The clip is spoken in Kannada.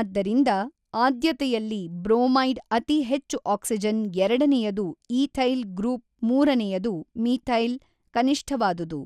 ಆದ್ದರಿಂದ ಆದ್ಯತೆಯಲ್ಲಿ ಬ್ರೋಮೈಡ್ ಅತಿ ಹೆಚ್ಚು ಆಕ್ಸಿಜನ್ ಎರಡನೆಯದು ಈಥೈಲ್ ಗ್ರೂಪ್ ಮೂರನೆಯದು ಮೀಥೈಲ್ ಕನಿಷ್ಠವಾದುದು.